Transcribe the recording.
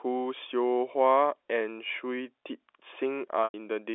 Khoo Seow Hwa and Shui Tit Sing are in the